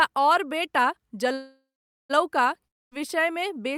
आओर बेटा, जालौका विषयमे